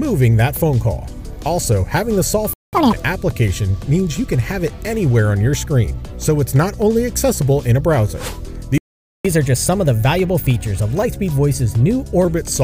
moving that phone call. Also, having the softphone phone in an application means you can have it anywhere on your screen, so it's not only accessible in a browser. These are just some of the valuable features of Lightspeed Voice's new Orbit